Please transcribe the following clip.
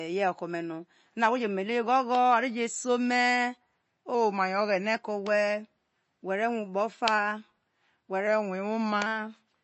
yero ko ome no je cele ome now awho re ngho̱gho̱ are je se ome̱ o ma yo o̱ghe̱ne̱ ko owhe̱ we̱ re̱ rue ukpe o̱fa wo̱ re̱ rue̱ ewoma.